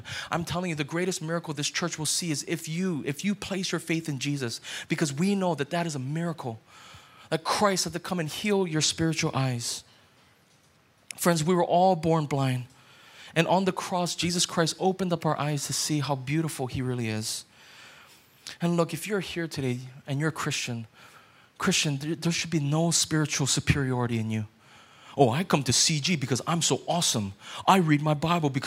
I'm telling you, the greatest miracle this church will see is if you, if you place your faith in Jesus, because we know that that is a miracle. That Christ had to come and heal your spiritual eyes. Friends, we were all born blind. And on the cross, Jesus Christ opened up our eyes to see how beautiful He really is. And look, if you're here today and you're a Christian, Christian, there should be no spiritual superiority in you. Oh, I come to CG because I'm so awesome. I read my Bible because